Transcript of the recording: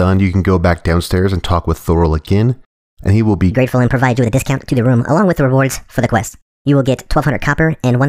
done, you can go back downstairs and talk with Thorol again, and he will be grateful and provide you with a discount to the room along with the rewards for the quest. You will get 1200 copper and